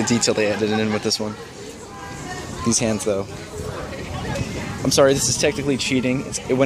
detail they added in with this one. These hands, though. I'm sorry, this is technically cheating. It's, it went